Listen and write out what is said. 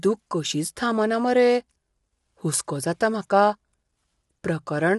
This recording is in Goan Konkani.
दूख कशीच थांबना मरे. हुस्को जाता म्हाका. प्रकरण